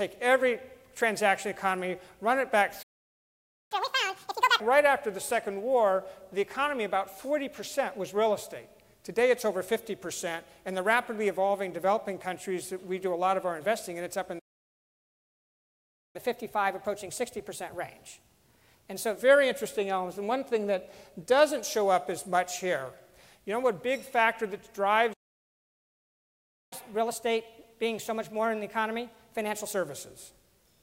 take every transaction economy, run it back through. And we found if you go back right after the Second War, the economy about 40% was real estate. Today it's over 50%, and the rapidly evolving developing countries that we do a lot of our investing in, it's up in the 55, approaching 60% range. And so very interesting elements. And one thing that doesn't show up as much here, you know what big factor that drives real estate being so much more in the economy? Financial services